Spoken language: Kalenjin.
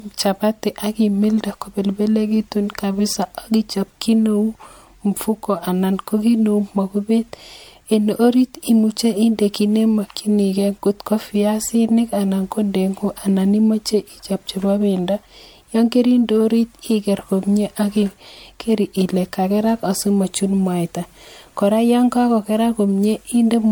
chapati akimildee komengekitunkabisa akichop ki Neu mabuket en orit imuche index ki nemakinigei kot ko viazinikana kobdengek anan imache ichop Nebo bendo, yekaridee orit Iger komie akiker komie simachut mwata, yangagogerak komie index